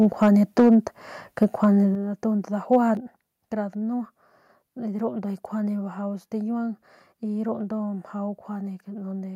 nkjuande tunt kjuande tunt dajuajang kara danua ru ndujuy nkjuande mjau stikiuang y ru ndu mjau kjuande unde